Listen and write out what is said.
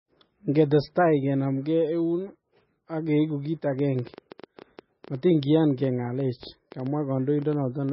Ngetestai kenamkee eun ak keeku kiit agenge , matinkiyan keng'alech ' kamwa kandoindet noto